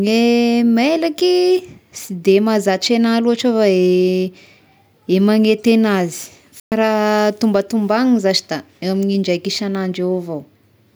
Ne mailaky sy de mahazatry anahy loatra eh magnety anazy raha tombatombagnany zashy da eo amin'ny indraika isan'andro eo avao,